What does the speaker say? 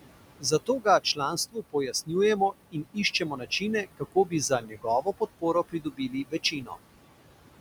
Zato ga članstvu pojasnjujemo in iščemo načine, kako bi za njegovo podporo pridobili večino.